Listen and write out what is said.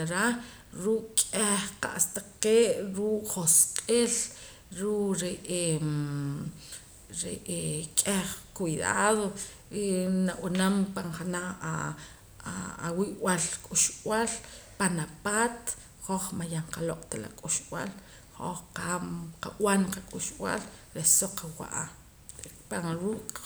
ruu' k'eh qa'sa taqee' ruu' rujoq'il ruu' re'eem re'eem k'eh cuidado ee nab'anam pan janaj aa awib'al k'uxb'al pan apaat hoj man yaj qaloq' ta la k'uxb'al hoj qa qab'an qak'uxb'aal reh soq qawa'a pa ruu